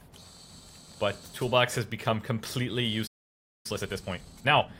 but toolbox has become completely useless at this point. Now,